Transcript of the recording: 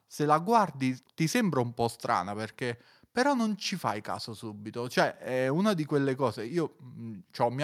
se la guardi ti sembra un po' strana perché però non ci fai caso subito, cioè è una di quelle cose, io ho mia